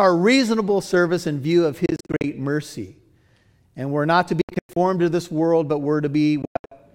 our reasonable service in view of his great mercy. And we're not to be conformed to this world, but we're to be what?